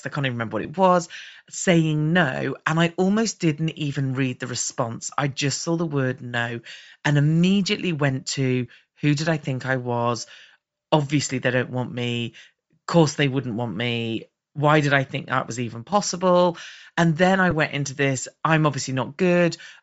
I can't even remember what it was, saying no. And I almost didn't even read the response. I just saw the word no and immediately went to who did I think I was? Obviously, they don't want me. Of course, they wouldn't want me. Why did I think that was even possible? And then I went into this. I'm obviously not good.